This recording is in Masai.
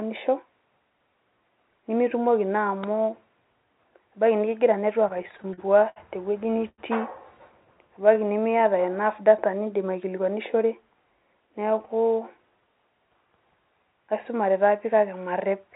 nimitumoki naa amu abaki nikigiraa network aisumbua tewueji nitii abaki nimiita enough data niidim akilikwanishore. Neeku asumore taa kaki mareep